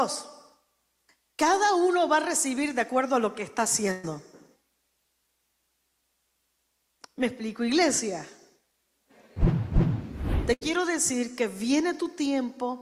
dos. Cada uno va a recibir de acuerdo a lo que está haciendo. ¿Me explico, iglesia? Te quiero decir que viene tu tiempo